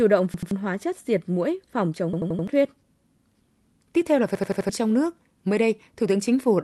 động phun hóa chất diệt mũi phòng chống sốt xuất huyết. Tiếp theo là phần tin trong nước. Mới đây, Thủ tướng Chính phủ